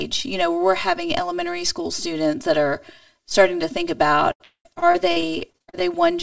age. You know, we're having elementary school students that are starting to think about are they are they one